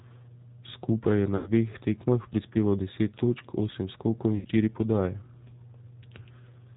Skupaj je dveh tekmah prispeval deset točk, osem skokov štiri podaje.